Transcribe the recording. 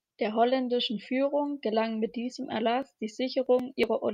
Der holländischen Führung gelang mit diesem Erlass die Sicherung ihrer